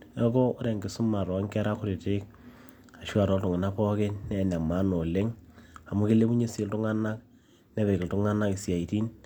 neeku ore enkisuma toonkera kutitik ashua toltung'ana pookin naa ene maana oleng amu kilepunyie sii iltung'anak nepik iltung'anak isiaitin